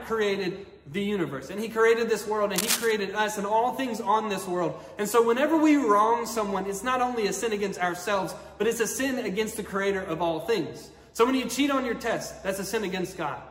created the universe and He created this world and He created us and all things on this world. And so whenever we wrong someone, it's not only a sin against ourselves, but it's a sin against the creator of all things. So when you cheat on your test, that's a sin against God.